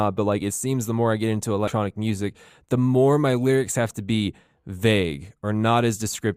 not, but like it seems the more I get into electronic music, the more my lyrics have to be vague or not as descriptive.